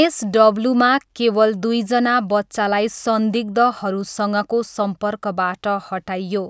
एनएसडब्ल्यूमा केवल दुईजना बच्चालाई संदिग्धहरूसँगको सम्पर्कबाट हटाइयो।